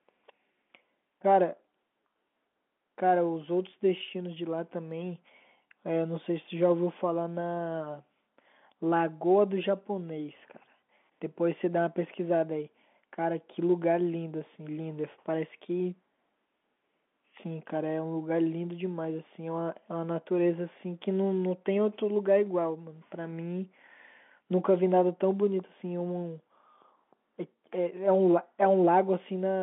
Cara, cara, os outros destinos de lá também, é, eu não sei se você já ouviu falar na... Lagoa do Japonês, cara. Depois você dá uma pesquisada aí. Cara, que lugar lindo, assim, lindo. Eu- Parece que, sim, cara, é um lugar lindo demais, assim. É uma, é uma natureza, assim, que não, não tem outro lugar igual, mano. Pra mim, nunca vi nada tão bonito, assim. Um, um, é, é- é um, la- é um lago, assim, na,